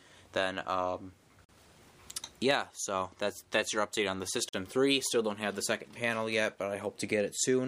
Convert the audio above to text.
then um, yeah, so that's that's your update on the System 3. Still don't have the second panel yet, but I hope to get it soon.